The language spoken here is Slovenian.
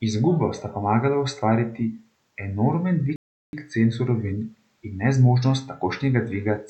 Izgubo sta pomagala ustvariti enormen dvig cen surovin in nezmožnost takojšnjega dviga